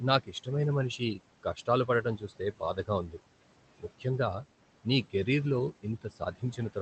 నాకిష్టమైన మనిషి కష్టాలు పడటం చూస్తే బాధగా ఉంది, ముఖ్యంగా నీ కెరీర్లో ఇంత సాధించిన తరువాత.